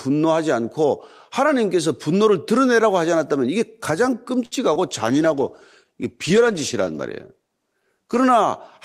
분노하지 않고 하나님께서 분노를 드러내라고 하지 않았다면 이게 가장 끔찍하고 잔인하고 비열한 짓이란 말이에요. 그러나